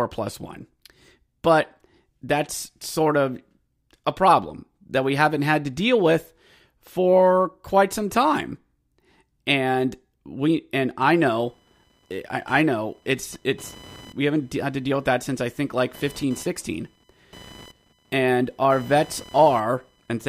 plus one. But that's sort of a problem that we haven't had to deal with for quite some time. And we and I know I, I know it's it's we haven't had to deal with that since I think like 15 16. And our vets are and